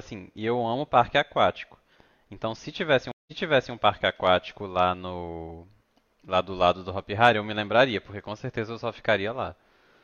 assim, e eu amo parque aquático. Então, se tivesse um parque aquático lá no, lá do lado do Hopi Hari, eu me lembraria, porque com certeza eu só ficaria lá.